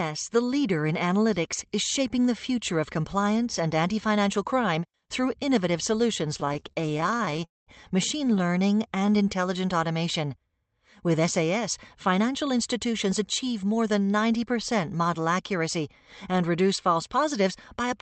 the leader in analytics, is shaping the future of compliance and anti financial crime through innovative solutions like AI, machine learning, and intelligent automation. With SAS, financial institutions achieve more than 90% model accuracy and reduce false positives by up